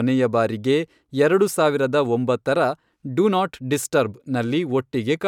ಕೊನೆಯ ಬಾರಿಗೆ ಎರಡು ಸಾವಿರದ ಒಂಬತ್ತರ, ಡು ನಾಟ್ ಡಿಸ್ಟರ್ಬ್, ನಲ್ಲಿ ಒಟ್ಟಿಗೆ